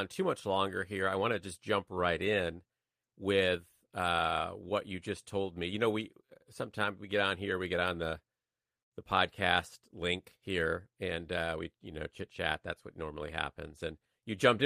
on too much longer here. I want to just jump right in with uh, what you just told me. You know, we sometimes we get on here, we get on the the podcast link here, and uh, we you know chit chat. That's what normally happens. And you jumped